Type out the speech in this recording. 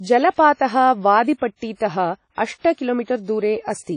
जलपातः वादिपट्टीतः अष्ट कि.मी दूरे अस्ति ।